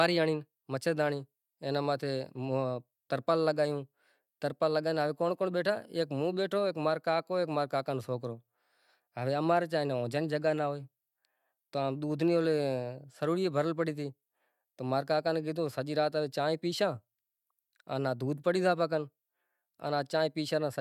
ماناں دلجا ہالوی سے۔ دلجا آلشاں تو آگر کامیاب تھاشاں ان جیکڈنہں دلجا ئی ناں